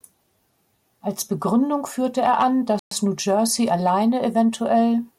Als Begründung führte er an, dass New Jersey alleine evtl.